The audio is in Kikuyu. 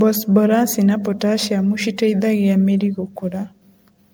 Bosborasi na potaciamu citeithaga mĩri gũkũra,